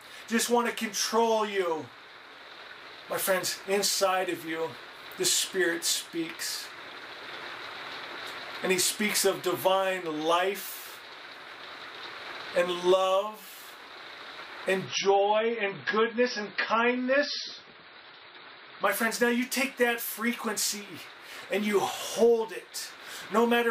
just want to control you. My friends, inside of you, the Spirit speaks. And He speaks of divine life and love and joy and goodness and kindness. My friends, now you take that frequency and you hold it. No matter